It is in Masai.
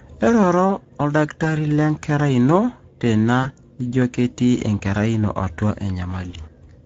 eroro oldakitari lenkerai ino tena ijio ketii enkerai ino atua enyamali.